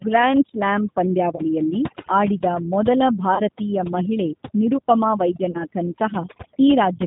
grand slam ಪಂದ್ಯಾವಳಿಯಲ್ಲಿ ಆಡಿದ ಮೊದಲ ಭಾರತೀಯ ಮಹಿಳೆ ನಿರುಪಮಾ ವೈದ್ಯನಾಥನ್ ಸಹ ಈ